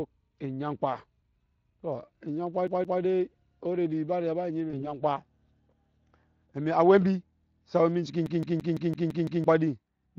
enyamkpa tɔ enyamkpa de already ba riga nyi nu onyamkpo di